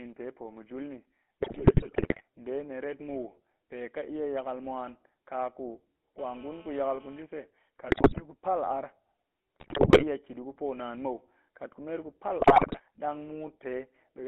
pe po mujul ni, be jeso te ndee ni ret muw pe ka iya yakal mwan kaku kwa ngun ku yakal ku nji se kat kun ji ku pal ar ɓe ƙɨ iya ki ɗii ku poo naan muw. Kat ku mer ku pal ar ɗang mut pe ɓe ka